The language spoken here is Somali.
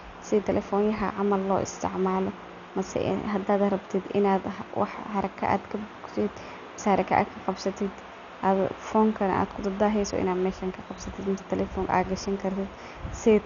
sii telefonyaha camal loisticmalo mise hadad rabtid in wax haraka ad qabsatid oo telefonkana ad kudaheysid in ad meshan kuqabsatid mise fonkana ad gashani kartid sidii